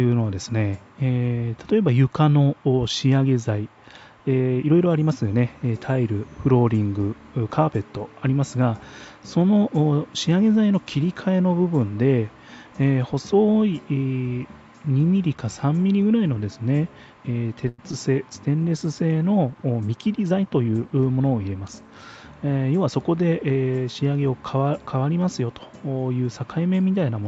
いうのはですね、えー、例えば床の仕上げ剤えー、いろいろありますよね、タイル、フローリング、カーペットありますが、その仕上げ材の切り替えの部分で、えー、細い、えー、2ミリか3ミリぐらいのですね、えー、鉄製、ステンレス製の見切り材というものを入れます。え要はそこで、え仕上げを変わりますよという境目みたいなも